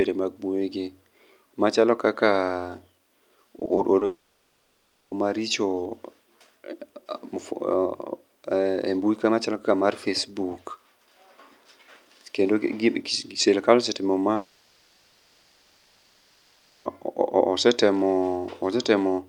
mag mbui gi machalo kaka oro maricho e mbui machalo kaka mar facebook kendo sirkal osetimo ma osetemo, osetemo